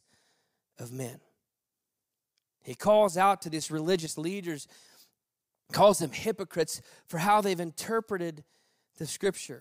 of men. He calls out to these religious leaders, calls them hypocrites for how they've interpreted the scripture.